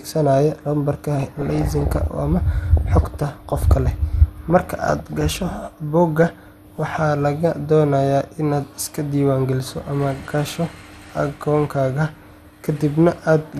adeegsanaya lambarka laysanka ama xogta qofka leh. Marka aad gasho bogga, waxaa lagaa doonayaa inaad iska diiwaangeliso ama gasho akoonkaaga, kadibna aad